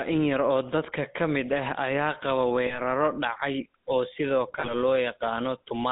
in yar oo dadka ka mid ah ayaa qaba weerarro dhacay, oo sidoo kale loo yaqaanno